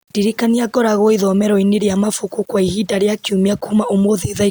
ndirikania ngoragwo ithomero-inĩ rĩa mabuku kwa ihinda rĩa kiumia kuma ũmũthĩ thaa